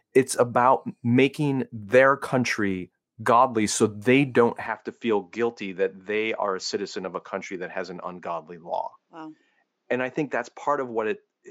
It's about making their country godly so they don't have to feel guilty that they are a citizen of a country that has an ungodly law. Wow. And I think that's part of what it